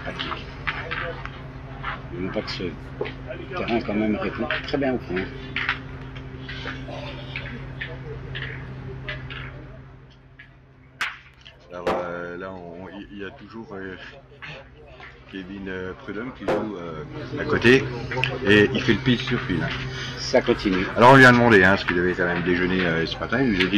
Patrick. pas que ce terrain quand même répond très bien au point. Alors euh, là, il y, a toujours euh, Kevin euh, Prudhomme qui joue à côté et il fait le pile sur fil. Ça continue. Alors on lui a demandé hein, ce qu'il devait quand même déjeuner ce matin, il nous a dit